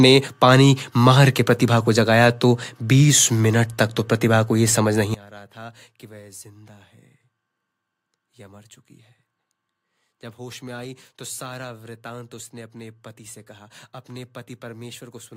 ने पानी मार के प्रतिभा को जगाया तो 20 मिनट तक तो प्रतिभा को यह समझ नहीं आ रहा था कि वह जिंदा है या मर चुकी है जब होश में आई तो सारा वृतांत उसने अपने पति से कहा अपने पति परमेश्वर को